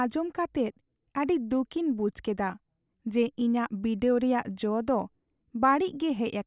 ᱟᱸᱡᱚᱢ ᱠᱟᱛᱮᱫ ᱟᱹᱰᱤ ᱫᱩᱠᱷᱤᱧ ᱵᱩᱡᱷ ᱠᱮᱫᱟ ᱡᱮ ᱤᱧᱟᱜ ᱵᱤᱰᱟᱹᱣ ᱨᱮᱭᱟᱜ ᱡᱚ ᱫᱚ ᱵᱟᱹᱲᱤᱡ ᱜᱮ ᱦᱮᱡ